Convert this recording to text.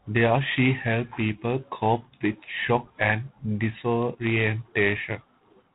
There she helped people cope with shock and disorientation.